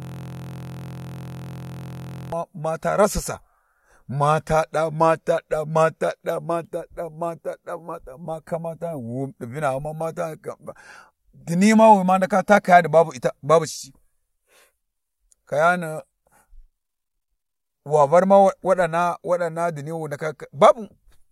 mata rasisa ma ta ɗa ma ta ɗa mata ɗa mata mata ɗa mata ɗa mata kama tani wum ɗi vinaghuma uma mata dinni ma wi ma ndaka ta kayani babu ita babu cici kayani wa var ma wada naha dini waɗa babu